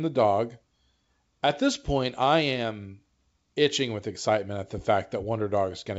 the dog. At this point, I am itching with excitement at the fact that Wonder Dog is going